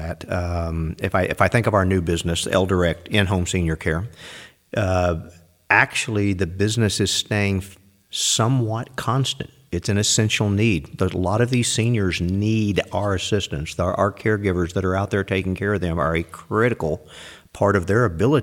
that. Um, if I if I think of our new business, L Direct in home senior care, uh, actually the business is staying somewhat constant. It's an essential need. There's a lot of these seniors need our assistance. Our, our caregivers that are out there taking care of them are a critical part of their ability